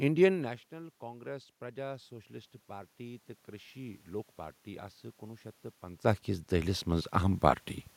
Indian National Congress, Praja Socialist Party تہٕ Krishi Lok Party آسہٕ کنُۄہ شیتھ پنژاہ كِس دہِلِس منز اہم پارٹی۔